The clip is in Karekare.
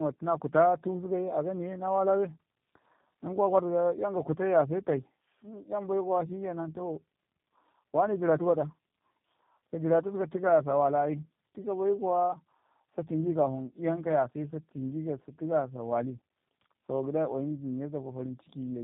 ma hna kuta shikenan. Kawai wane ɗimitiwaɗa dimi tusuka tika sa wala ai, ikabai kuwa satingi yanka sati kaya se sawali, saboka gidai oyun nnine zabka farin ciki